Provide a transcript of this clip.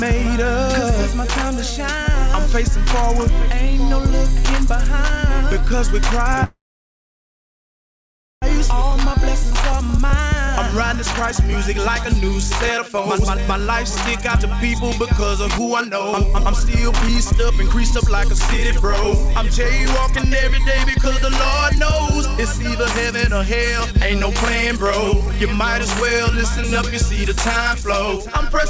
made up. Cause it's my time to shine. I'm facing forward. Ain't no looking behind. Because with Christ, all my blessings are mine. Riding this price of music like a new set of phones. My, my, my life stick out to people because of who I know. I'm, I'm, I'm still pieced up and creased up like a city bro. I'm jaywalking every day because the Lord knows it's either heaven or hell. Ain't no plan, bro. You might as well listen up. You see the time flow. I'm pressing